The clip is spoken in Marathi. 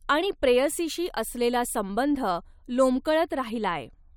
आणि प्रेयसीशी असलेला संबंध लोंबकळत राहिलाय